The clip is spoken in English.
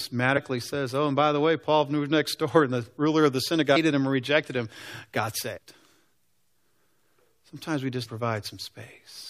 matter factly says, Oh, and by the way, Paul moved next door, and the ruler of the synagogue hated him and rejected him got saved. Sometimes we just provide some space.